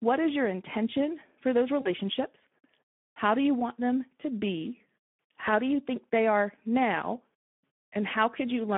What is your intention for those relationships? How do you want them to be? How do you think they are now? And how could you